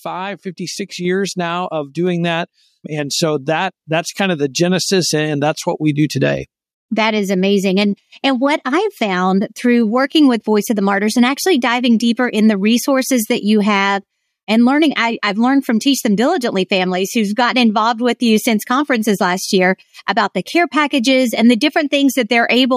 56 years now of doing that. And so that that's kind of the genesis and that's what we do today. That is amazing. And and what I've found through working with Voice of the Martyrs and actually diving deeper in the resources that you have and learning I, have learned from teach them diligently families who've gotten involved with you since conferences last year about the care packages and the different things that they're able